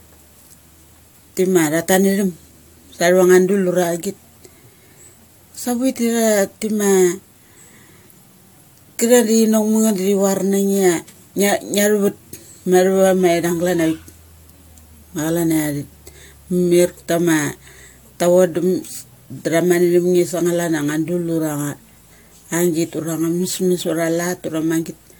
ti ma tha tatna thum sa thavanga dul da agit savit da thi ma katnere da thi nok ma ngeth da thi var na nge ia ngia, ngia thuvet ma thava ma ithung glan avik ma chalan ia ta mir tama ta vondum sum da tha muni thum nge sa ngalan a dul urang, ang git, ura nga mesmes ura lat ura magit.